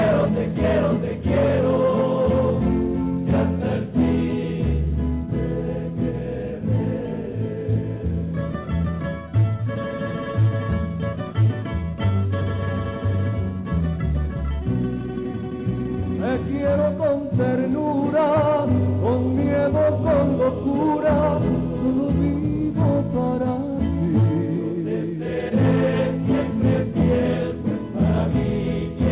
quiero con ternura, con miedo, con locura, solo vivo para ti. Te seré siempre fiel, pues para mí